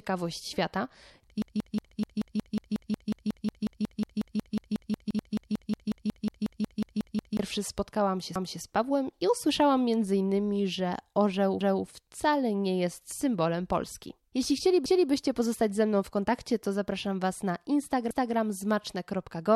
ciekawość świata pierwszy spotkałam się z Pawłem i usłyszałam m.in., że orzeł wcale nie jest symbolem Polski. Jeśli chcielibyście pozostać ze mną w kontakcie, to zapraszam Was na Instagram zmaczne.go,